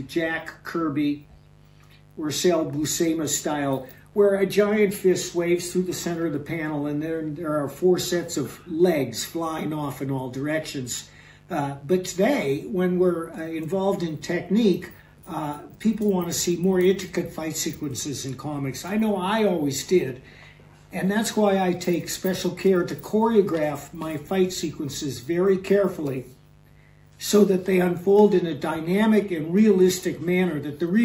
Jack Kirby or Sal Buscema style where a giant fist waves through the center of the panel and there, there are four sets of legs flying off in all directions. Uh, but today, when we're uh, involved in technique, uh, people want to see more intricate fight sequences in comics. I know I always did. And that's why I take special care to choreograph my fight sequences very carefully so that they unfold in a dynamic and realistic manner that the reader